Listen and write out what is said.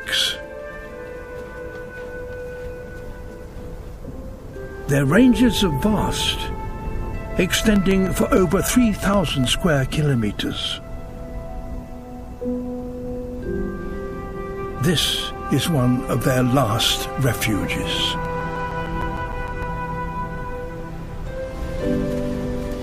Their ranges are vast, extending for over 3,000 square kilometers. This is one of their last refuges.